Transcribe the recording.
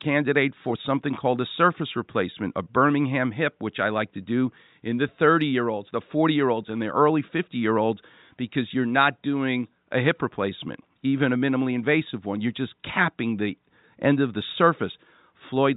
candidate for something called a surface replacement, a Birmingham hip, which I like to do in the 30 year olds, the 40 year olds, and the early 50 year olds, because you're not doing a hip replacement even a minimally invasive one. You're just capping the end of the surface. Floyd